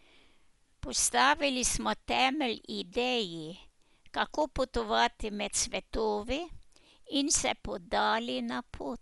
Postavili smo temelj ideji, kako potovati med svetovi, in se podali na pot.